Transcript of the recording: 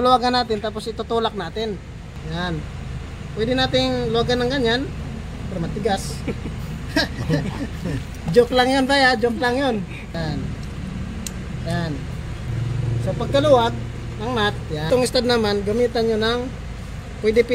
Nuluwagan natin, tapos itutulak natin. Yan. Pwede nating luwagan ng ganyan, pero matigas. Joke lang yun ba ya? Joke lang yun. Yan. Yan. So pagkaluwag, ang mat. Yan. Itong stud naman, gamitan nyo ng pwede